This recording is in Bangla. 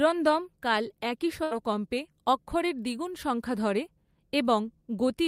ইরন্দম কাল একই স্বরকম্পে অক্ষরের দ্বিগুণ সংখ্যা ধরে, এবং গতি